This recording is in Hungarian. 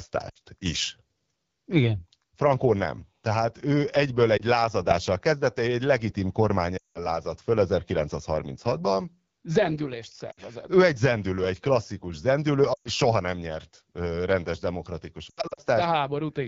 választást is. Igen. Frankó nem. Tehát ő egyből egy lázadással kezdett, egy legitim kormány lázadt föl 1936-ban, zendülést szervezett. Ő egy zendülő, egy klasszikus zendülő, aki soha nem nyert ö, rendes demokratikus választást. De háborút